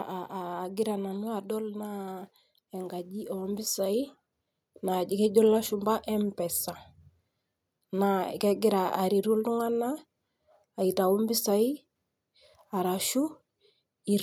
agira nanu adol naa, enkaji oo mpisai naaji kejo ilashumba M-pesa. Naa kegira aretu iltung'ana aitayu impisai arashu